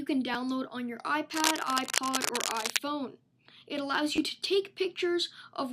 can download on your iPad, iPod, or iPhone. It allows you to take pictures of